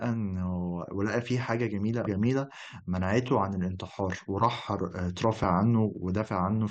إنه ولقى فيه حاجة جميلة أو جميلة منعته عن الانتحار وراح آه، ترافع عنه ودافع عنه